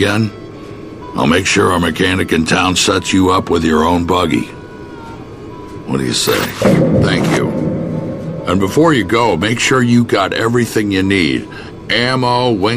again, I'll make sure our mechanic in town sets you up with your own buggy. What do you say? Thank you. And before you go, make sure you got everything you need. Ammo, wing